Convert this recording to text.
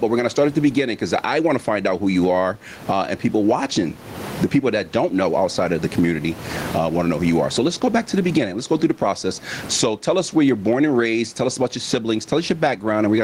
but we're gonna start at the beginning because I want to find out who you are uh, and people watching. The people that don't know outside of the community uh, want to know who you are. So let's go back to the beginning. Let's go through the process. So tell us where you're born and raised. Tell us about your siblings. Tell us your background, and we're